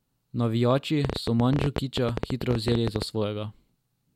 Navijači so Mandžukića hitro vzeli za svojega.